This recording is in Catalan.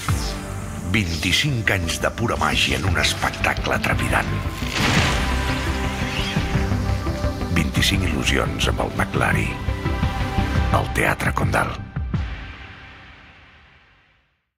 25 anys de pura màgia en un espectacle trepidant. 25 il·lusions amb el McLari. El Teatre Condal.